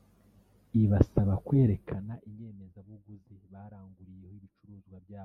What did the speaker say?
ibasaba kwerekana inyemezabuguzi baranguriyeho ibicuruzwa bya